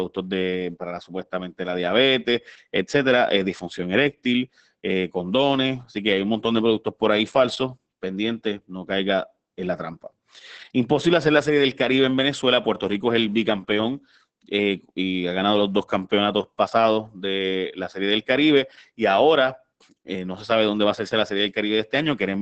productos de, para supuestamente la diabetes, etcétera, eh, disfunción eréctil, eh, condones, así que hay un montón de productos por ahí falsos, pendientes, no caiga en la trampa. Imposible hacer la serie del Caribe en Venezuela, Puerto Rico es el bicampeón eh, y ha ganado los dos campeonatos pasados de la serie del Caribe y ahora eh, no se sabe dónde va a hacerse la Serie del Caribe de este año, que era en